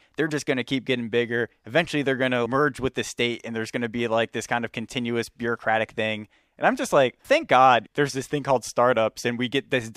They're just going to keep getting bigger. Eventually, they're going to merge with the state, and there's going to be like this kind of continuous bureaucratic thing. And I'm just like, thank God there's this thing called startups and we get this